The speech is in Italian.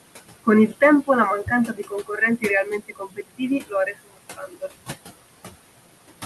Con il tempo la mancanza di concorrenti realmente competitivi lo ha reso uno standard.